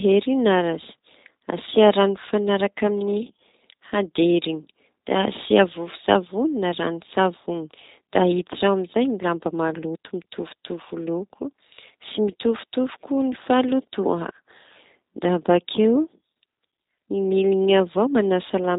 herinaratsy asia rano mifanaraky amin'ny hadiriñy da asia vovon-tsavony na rano-tsavony. Da aiditry ao amizay ny lamba maloto mitovitovy loko sy mitovitovy koa ny falotoa da bakeo miliñy iñy avao